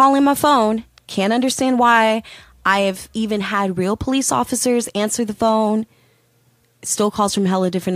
calling my phone, can't understand why. I have even had real police officers answer the phone. Still calls from hella different